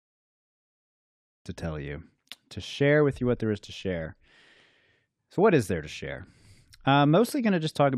what there is to tell you, to share with you what there is to share. So, what is there to share? I'm uh, mostly going to just talk